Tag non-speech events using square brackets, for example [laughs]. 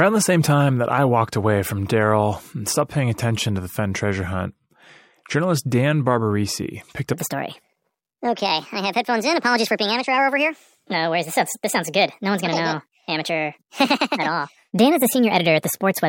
Around the same time that I walked away from Darrell and stopped paying attention to the Fenn treasure hunt, journalist Dan Barbarisi picked up the story. Okay, I have headphones in. Apologies for being amateur hour over here. No worries. This sounds this sounds good. No one's gonna okay, know good. amateur [laughs] at all. Dan is a senior editor at the sports